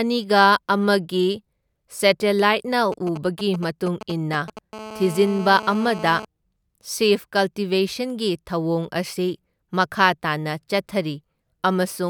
ꯑꯅꯤꯒ ꯑꯃꯒꯤ ꯁꯦꯇꯦꯂꯥꯏꯠꯅ ꯎꯕꯒꯤ ꯃꯇꯨꯡ ꯏꯟꯅ ꯊꯤꯖꯤꯟꯕ ꯑꯃꯗ ꯁꯤꯐꯠ ꯀꯜꯇꯤꯚꯦꯁꯟꯒꯤ ꯊꯧꯑꯣꯡ ꯑꯁꯤ ꯃꯈꯥ ꯇꯥꯅ ꯆꯠꯊꯔꯤ ꯑꯃꯁꯨꯡ